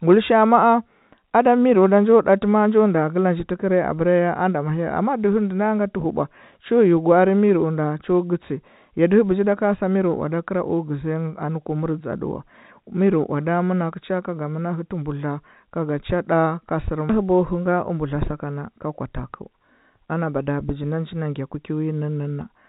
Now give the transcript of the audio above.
gulishaia ma. a ada miro da ko ɗaty ko nda g la nji tɚkɚrɚ ya abera dɚhɚ nji ngatɚ huɓwa cho nyi gwa arɚ miro ndo chɚ gɚtsɚ ya dɚhɚ bɚgi nda ka sa miro wada kɚra o gɚȝziya ngɚ dɚhɚ kumur dȝakɚ wa miro owada manakɚ cha ka ga mɚna hɚtɚ mbudla ka ga cha ɗa ka sɚr u mbudda sakuna ka kwa takɚu ana bɚgir na nji na gya ku ki wi nɚnnɚ